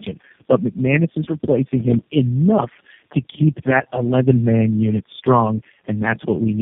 agent. But McManus is replacing him enough to keep that 11 man unit strong, and that's what we